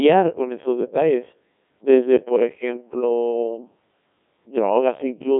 lidiar con esos detalles. Desde, por ejemplo, drogas incluso,